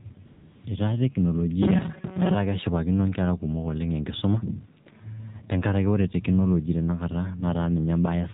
Itaa teknolojia metaa keshipakino nkera kumok enkisoma tenkaraki ore technology tenakata netaa ninye embae